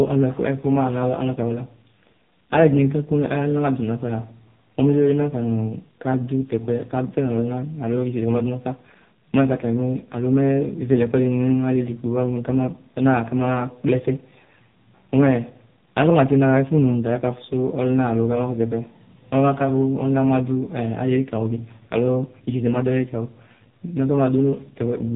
ɛkʋ kɔmaɣa nʋ alɔ ǩawu la alʋɛdɩnɩ kʋ ɛkʋ nadʋnʋ afa nʋ aɣla ome yadʋ nʋ afa nʋ kadʋ tɛkʋɛ ɔlʋna kɔdʋ nafã alo nʋ itsede kɔdʋ afa nʋ aɣla alo mɛ ezele ɛfʋɛdɩ nʋ alieli kʋ alʋ kamaɣa kpla ɛsɛ au moins anama tsi naɣa ɛfʋ nʋ nʋ atayaɣa kpla ɛsɛ au moins anatsi ɣa ɛfʋnʋ nʋ ̌atayaɣa fʋsʋ ɔlʋna alo tɛkʋɛ ɔma kakʋ ɔlʋna madʋ alielu kawʋ bi alo itsede madʋ alieli kawʋbɩ mɛ kʋmadʋ bʋbʋ